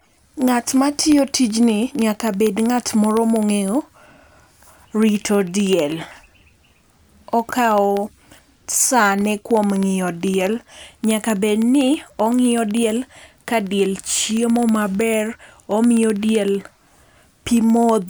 Ng'at matiyo tijni nyaka bed ng'at moro mong'eyo rito diel. Okawo sane kuom rito diel. Nyaka bed ni ongiyo diel ka diel chiemo maber , omiyo diel pii modho